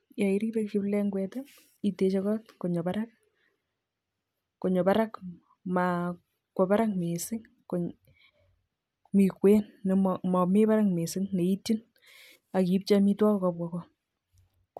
Yairibe plengwek ii iteje kot konyo barak konyo barak ma kwo barak missing mi kwen nemomi barak missing ne ityin ak ipchi amitwogik kobwa go